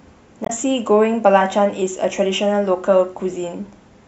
Nasi Goreng Belacan is a traditional local cuisine